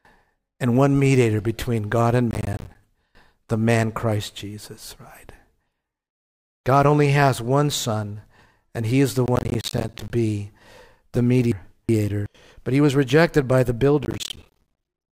and one mediator between God and man, the man Christ Jesus, right? God only has one Son, and He is the one He sent to be the mediator. But He was rejected by the builders.